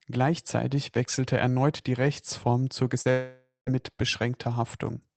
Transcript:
Gleichzeitig wechselte erneut die Rechtsform zur Gesellschaft mit beschränkter Haftung.